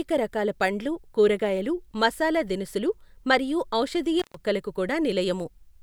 రకాల పండ్లు, కూరగాయలు, మసాలా దినుసులు, మరియు ఔషధీయ మొక్కలకు కూడా నిలయము.